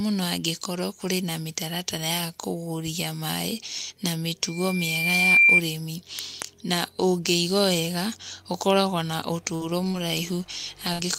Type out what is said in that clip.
mũno angĩkorwo kũrĩ na mĩtaratara ya kũgũria maĩ na mĩtugo mĩega ya ũrĩmi. Na ũngĩiguo wega ũkũrogwo na ũtũũro mũraihu, angĩkorwo